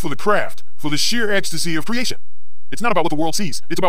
for the craft, for the sheer ecstasy of creation. It's not about what the world sees, it's about